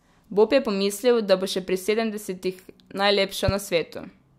Bob je pomislil, da bo še pri sedemdesetih najlepša na svetu.